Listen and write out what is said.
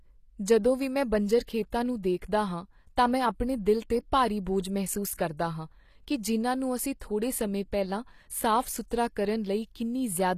ਜਦੋਂ ਵੀ ਮੈਂ ਬੰਜਰ ਖੇਤਾਂ ਨੂੰ ਦੇਖਦਾ ਹਾਂ ਤਾਂ ਮੈਂ ਆਪਣੇ ਦਿਲ 'ਤੇ ਭਾਰੀ ਬੋਝ ਮਹਿਸੂਸ ਕਰਦਾ ਹਾਂ ਕਿ ਜਿਨ੍ਹਾਂ ਨੂੰ ਅਸੀਂ ਥੋੜ੍ਹੇ ਸਮੇਂ ਪਹਿਲਾਂ ਸਾਫ਼ ਸੁਥਰਾ ਕਰਨ ਲਈ ਕਿੰਨੀ ਜ਼ਿਆਦਾ